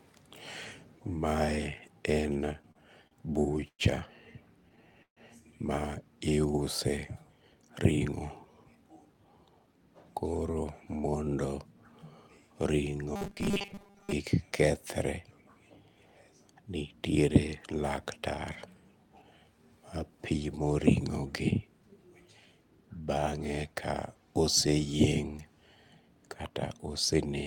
Mae en bucha, ma iuse ring'o, koro mondo ring'o gi kik kethre nitiere laktar mapimo ringogi bange ka ose yeng' kata ose